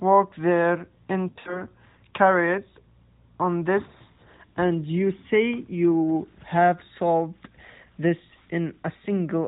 work their entire careers on this, and you say you have solved this in a single